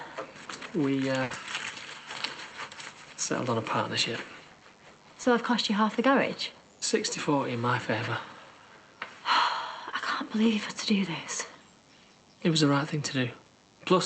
We, uh, settled on a partnership. So I've cost you half the garage? 60-40 in my favour. I can't believe you've had to do this. It was the right thing to do. Plus,